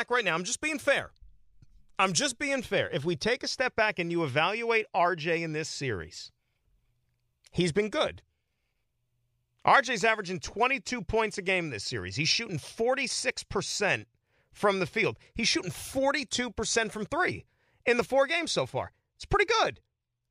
right now, I'm just being fair. I'm just being fair. If we take a step back and you evaluate RJ in this series, he's been good. RJ's averaging 22 points a game this series. He's shooting 46% from the field. He's shooting 42% from three in the four games so far. It's pretty good.